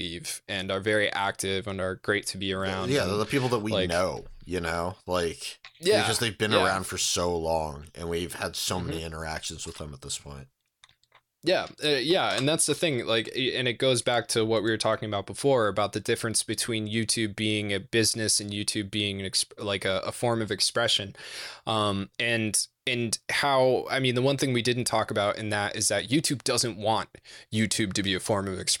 leave and are very active and are great to be around. Yeah, and, the people that we like, know, you know, like yeah, because they've been yeah. around for so long and we've had so mm-hmm. many interactions with them at this point. Yeah, uh, yeah, and that's the thing. Like, and it goes back to what we were talking about before about the difference between YouTube being a business and YouTube being an exp- like a, a, form of expression. Um, and and how I mean the one thing we didn't talk about in that is that YouTube doesn't want YouTube to be a form of